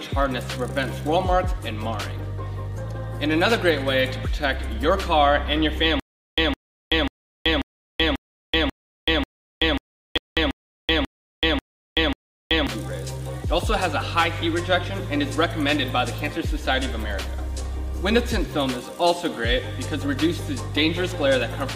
hardness to prevent swirl marks and marring. And another great way to protect your car and your family UV rays. It also has a high heat rejection and is recommended by the Cancer Society of America. Window tint film is also great because it reduces dangerous glare that comes